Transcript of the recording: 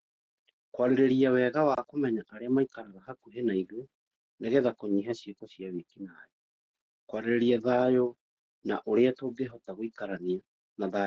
kwarĩrĩria wega wa arĩa maikaraga hakuhĩ na ithuĩ, nĩgetha kũnyihia ciĩko cia wĩkinaĩ. Kwarĩrĩria thayũ na ũrĩa tũngĩhota gũikarania kwĩna